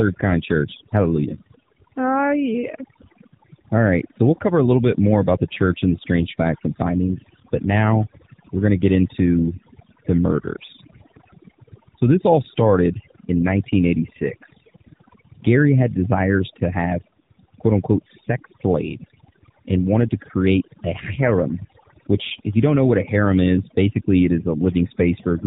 Third Kind Church. Hallelujah. Oh, yeah. All right, so we'll cover a little bit more about the church and the strange facts and findings, but now we're going to get into the murders. So this all started in 1986. Gary had desires to have quote unquote sex slaves and wanted to create a harem, which, if you don't know what a harem is, basically it is a living space for a